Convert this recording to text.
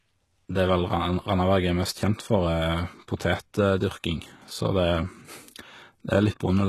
det vel ran Randaberg er mest kjent for, er potetdyrking, så det det er litt bondeland.